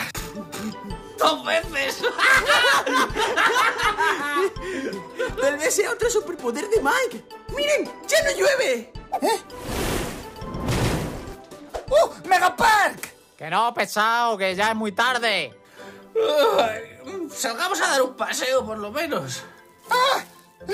¡Dos veces! Tal vez sea otro superpoder de Mike. ¡Miren! ¡Ya no llueve! ¿Eh? ¡Uh! Mega Park! Que no, pesado, que ya es muy tarde salgamos a dar un paseo, por lo menos. ¡Ah!